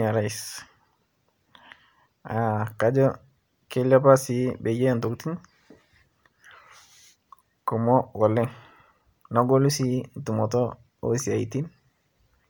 rais kajo keilipa sii Bei e ntokin kumok oleng negolu si ntumoto esiatin